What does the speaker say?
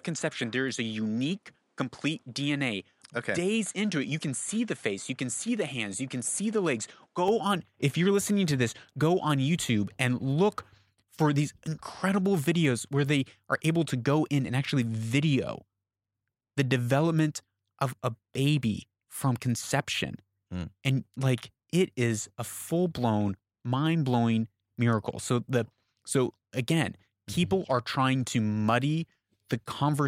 conception, there is a unique complete DNA. Okay. Days into it, you can see the face, you can see the hands, you can see the legs. Go on, if you're listening to this, go on YouTube and look for these incredible videos where they are able to go in and actually video the development of a baby from conception. Mm. And like it is a full blown, mind blowing miracle. So the so again, mm-hmm. people are trying to muddy the